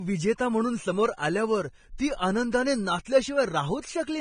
विजेता म्हणून समोर आल्यावर ती आनंदाने नाचल्याशिवाय राहूच शकली